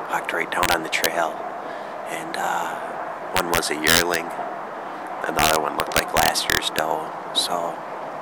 hocked right down on the trail. And uh, one was a yearling, and the other one looked like last year's doe. So